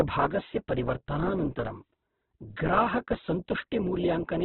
अग्र्यभागस्य परिवर्तनानन्तरं ग्राहकसन्तुष्टिमूल्याङ्कने